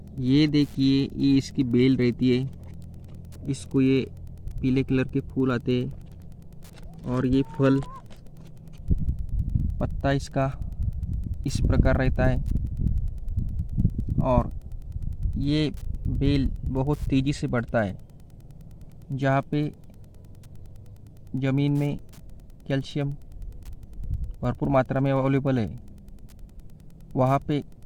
ये देखिए ये इसकी बेल रहती है इसको ये पीले कलर के फूल आते हैं और ये फल पत्ता इसका इस प्रकार रहता है और ये बेल बहुत तेज़ी से बढ़ता है जहाँ पे ज़मीन में कैल्शियम भरपूर मात्रा में अवेलेबल है वहाँ पे